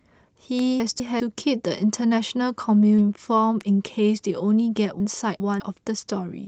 he has to keep the international community informed in case they only get one side of the story